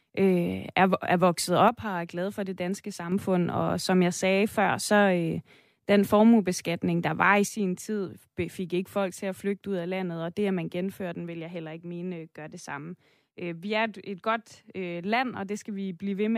øh, er, er vokset op her og er glade for det danske samfund, og som jeg sagde før, så... Øh, den formuebeskatning, der var i sin tid, fik ikke folk til at flygte ud af landet, og det, at man genfører den, vil jeg heller ikke mene øh, gør det samme. Øh, vi er et godt øh, land, og det skal vi blive ved med